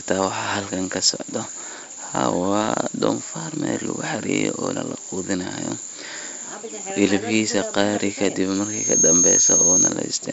waxa xalkan kasocda, xaa wa donfar mel laguxareye o lagudinayo, xilibixasa qaar.